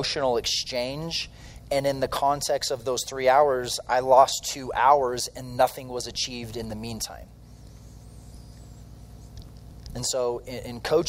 exchange and in the context of those three hours i lost two hours and nothing was achieved in the meantime and so in, in coaching